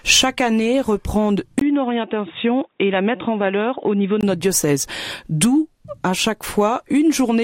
chaque année reprendre une orientation et la mettre en valeur au niveau de notre diocèse. D'où à chaque fois une journée